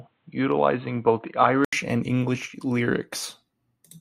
utilising both Irish and English lyrics.